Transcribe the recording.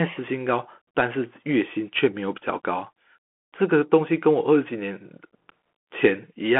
在实薪高，但是月薪却没有比较高。这个东西跟我二十几年前一